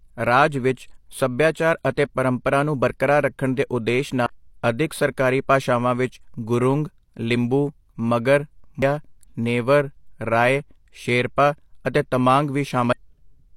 ਰਾਜ ਵਿੱਚ ਸਭਿਆਚਾਰ ਅਤੇ ਪਰੰਪਰਾ ਨੂੰ ਬਰਕਰਾਰ ਰੱਖਣ ਦੇ ਉਦੇਸ਼ ਨਾਲ ਅਧਿਕ ਸਰਕਾਰੀ ਭਾਸ਼ਾਵਾਂ ਵਿੱਚ ਗੁਰੂੰਗ, ਲਿੰਬੂ, ਮਗਰ, ਮੁਖੀਆ, ਨੇਵਰ, ਰਾਏ, ਸ਼ੇਰਪਾ ਅਤੇ ਤਮਾਂਗ ਵੀ ਸ਼ਾਮਲ